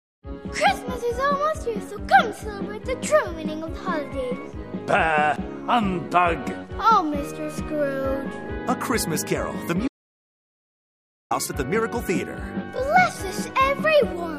Christmas is almost here, so come celebrate the true meaning of the holidays. Bah, humbug! Oh, Mr. Scrooge. A Christmas Carol, the musical, Playhouse at the Miracle Theater. Bless us, everyone!